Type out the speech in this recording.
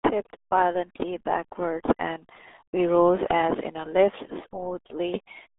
tipped violently backwards-and we rose as in a lift, smoothly